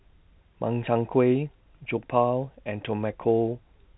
Makchang Gui Jokbal and Tamago